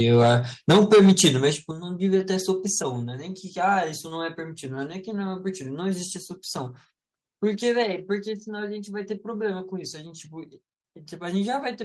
Eu, ah, não permitido, mas tipo, não devia ter essa opção, né? Nem que, ah, isso não é permitido, não é nem que não é permitido, não existe essa opção. Porque, velho, porque senão a gente vai ter problema com isso. A gente, tipo, e, tipo, a gente já vai ter